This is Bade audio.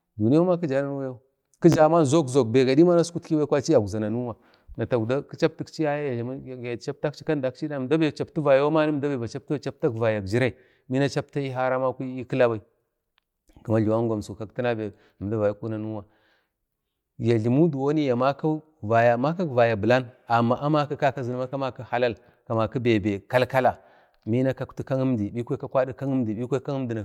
duinyau ba kija nanuyau kija nai zok-zok begadi ba askutiki bai kwari yaukza nanuwa na taukda kichaptaksi yaye ya chaptaksi kandi ədan vayo mani əmda bai a chaptak vayak jirai bina a chaptai haramakwai bikwaya achapta ə kila bai kima jliwangwa kak tina bai əmda vaikwe anuwa ya jlimi diwoni ya makakau makak vaya bilanamma amaki kaka zinu mama kamaki halal kamaki bebe kalkala bina kauti ka əmdi bikwa ka kwadi ka əmdi bikwa ka əmdini